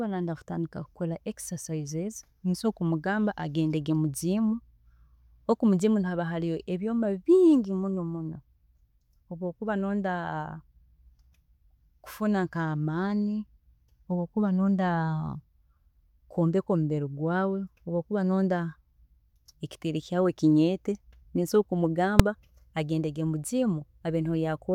nayenda kutandika kukora exercises, nsobola kumugamba kugendaga mu jiimu, habwokuba mu jiimu habayo ebyooma bingi muno muno, obu akuba nayenda kufuna amani, abu okuba noyenda kwombeka omubiri gwaawe, obu okuba noyenda ekitiiri kyawe kinyeete, ninsobola kumugamba agndege mu jiimu habwokuba niho asobola kukorra